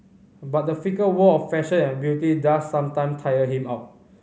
but the fickle world of fashion and beauty does sometime tire him out